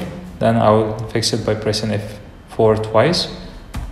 Then I will fix it by pressing F4 twice,